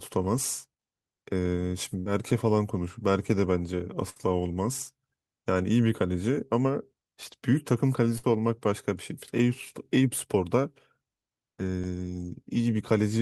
tutamaz. Ee, şimdi Berke falan konuş. Berke de bence asla olmaz. Yani iyi bir kaleci ama işte büyük takım kalecisi olmak başka bir şey. İşte Eyüp, Eyüp Spor'da ee, iyi bir kaleci